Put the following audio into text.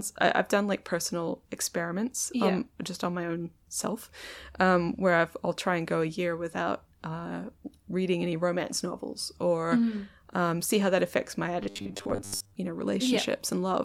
once I, have done like personal experiments um, yeah. just on my own self um, where I've, I'll try and go a year without uh, reading any romance novels or mm. um, see how that affects my attitude towards you know relationships yeah. and love